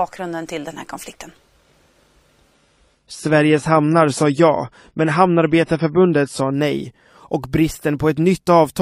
bakgrunden till den här konflikten. Sveriges Hamnar sa ja, men Hamnarbetarförbundet sa nej och bristen på ett nytt avtal